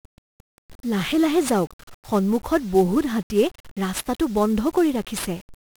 লাহে লাহে যাওক। সন্মুখত বহুত হাতীয়ে ৰাস্তাটো বন্ধ কৰি ৰাখিছে।